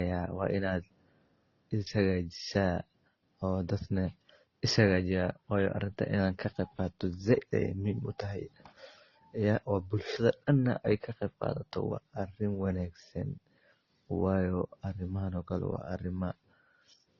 Waa inaad is hagaajisa oo dad neh ishagaajiyan wayo aritan inaan kaqeyb qadhato zaid ayeey muhiim utahay iya oo bulshada dan neh ey kaqeyb qadhato waa arin aad uwanaagsan wayo arimahan oo kale waa arimo